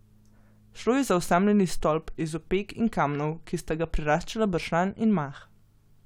Šlo je za osamljeni stolp iz opek in kamnov, ki sta ga preraščala bršljan in mah.